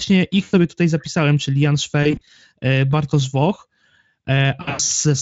właśnie ich sobie tutaj zapisałem, czyli Jan Szwej, e, Bartosz Woch, a ze